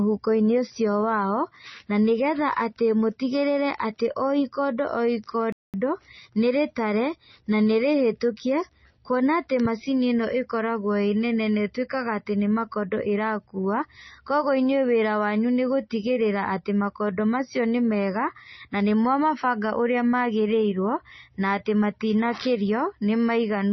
mũhukoinĩ ũcio wao, na nĩgetha atĩ mũtigĩrĩre atĩ o ikondo o ikondo, nĩrĩtare, na nĩrĩhĩtũkie, kuona atĩ macini ĩno ĩkoragwo ĩ nene na ĩtuĩkaga atĩ nĩ makondo ĩrakua, koguo inyuĩ wĩra wanyu nĩ gũtigĩrĩra atĩ makondo macio nĩ mega na nĩmwamabanga ũrĩa magĩrĩirwo, na atĩ matinakĩrio, nĩmaiganu